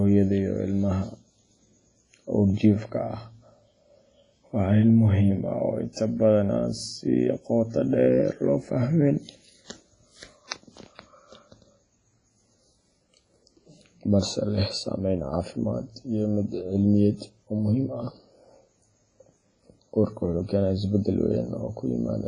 hooyada iyo ilmaha uurjiifka ah, waa arrin muhiim ah oo inta badan aan si qoto dheer loo fahmin, balse leh saameyn caafimaad iyo mid cilmiyeed oo muhiim ah. Uurka wuxuu keenaa isbedel weyn oo ku yimaada